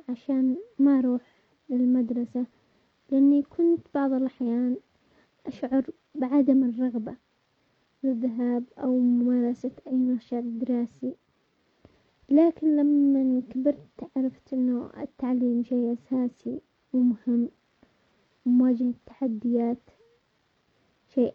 عشان ما اروح للمدرسة، لاني كنت بعد الاحيان اشعر بعدم الرغبة في الذهاب او ممارسة اي نشاط دراسي، لكن لمن كبرت عرفت انه التعليم شئ اساسي و مهم، و مواجهة التحديات شيء